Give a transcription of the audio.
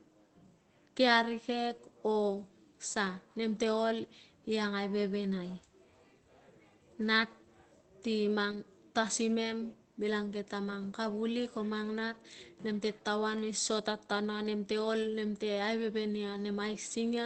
ki arikek o sa. Nem te ol i ang aivevenai. Nat ti mang tasimem bilangke ta mang kavulik or mang nat nem te taoa ni so tatana, nem te ol nem te aiveven ia, nem aising ia